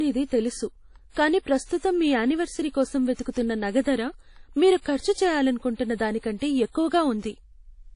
తెలుసు, కానీ ప్రస్తుతం మీ యానివర్సరీ కోసం వెతుకుతున్న నగ ధర మీరు ఖర్చు చేయాలనుకుంటున్న దానికంటే ఎక్కువగా ఉంది.